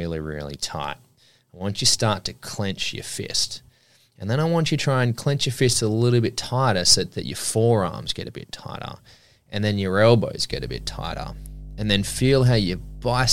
really, really tight. I want you to start to clench your fist. And then I want you to try and clench your fist a little bit tighter so that your forearms get a bit tighter. And then your elbows get a bit tighter. And then feel how your